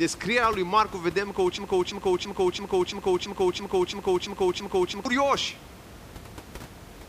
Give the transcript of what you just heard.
descrierea lui Marcu vedem că ucenicii furioși.